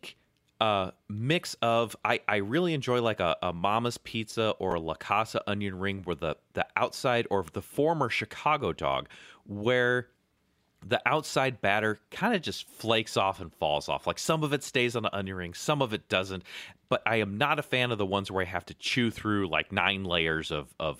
uh, mix of I I really enjoy like a, a Mama's Pizza or a La Casa onion ring, where the the outside or the former Chicago dog, where the outside batter kind of just flakes off and falls off. Like some of it stays on the onion ring, some of it doesn't. But I am not a fan of the ones where I have to chew through like nine layers of of